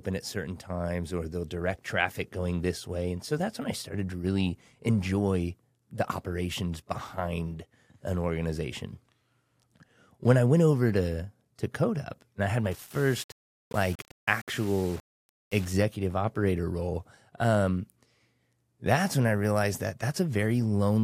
open at certain times or they'll direct traffic going this way. And so that's when I started to really enjoy the operations behind an organization. When I went over to, to Codeup and I had my first like actual executive operator role, um, that's when I realized that that's a very lonely